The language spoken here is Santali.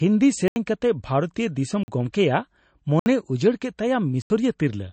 ᱦᱤᱱᱫᱤ ᱥᱮᱹᱨᱮᱹᱧ ᱠᱟᱛᱮ ᱵᱷᱟᱨᱚᱛᱤᱭᱚ ᱫᱤᱥᱚᱢ ᱠᱚᱢᱜᱮᱭᱟᱜ ᱢᱚᱱᱮᱭ ᱩᱡᱟᱹᱲ ᱠᱮᱫ ᱛᱷᱟᱭᱟ ᱢᱤᱥᱚᱨᱤᱭᱚ ᱛᱤᱨᱞᱟᱹ ᱾